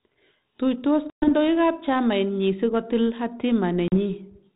Tuitos kandoik ab chamainyi si kotil hatima nenyi